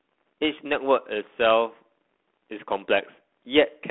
each network itself is complex yet can